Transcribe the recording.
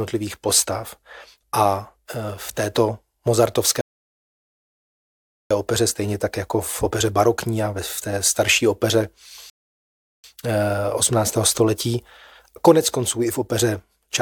jednotlivých postav a eh, v této mozartovské opeře, stejně tak jako v opeře barokní a v té starší opeře 18. století, konec konců i v opeře